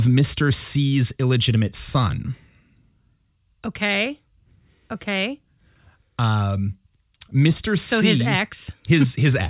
Mr. C's illegitimate son. Okay. Okay. Um, Mr. So C. So his ex. His his